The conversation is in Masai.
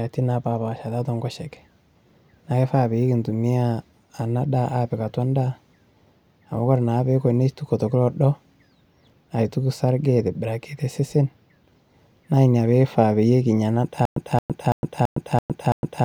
naapashapasha tiatua Enkoshoke naa keifaa pee kintumiya ena ndaa aapik atwa endaa, amu ore naa peeko neituku meta kedo, aituk sarge aitobiraki tosesen naa Ina peifaa ninkinya ena ndaa